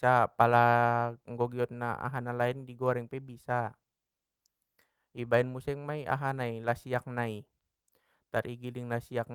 bisa pala anggo giotna aha na lain i goreng pe bisa, i baen muse mei ahana i lasiakna i, tar i giling lasiak